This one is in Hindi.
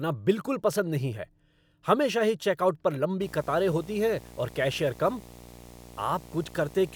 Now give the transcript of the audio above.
आना बिलकुल पसंद नहीं है हमेशा ही चेकआउट पर लंबी कतारें होती हैं और कैशियर कम। आप कुछ करते क्यों